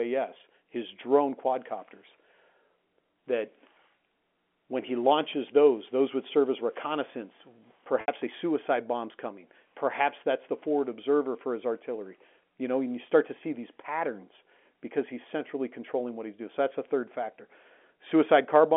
UAS, his drone quadcopters, that when he launches those, those would serve as reconnaissance. Perhaps a suicide bomb's coming. Perhaps that's the forward observer for his artillery. You know, and you start to see these patterns because he's centrally controlling what he's doing. So that's the third factor. Suicide car